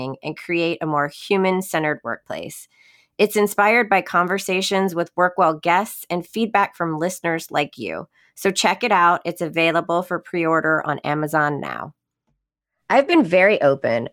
and create a more human centered workplace. It's inspired by conversations with WorkWell guests and feedback from listeners like you. So check it out. It's available for pre order on Amazon now. I've been very open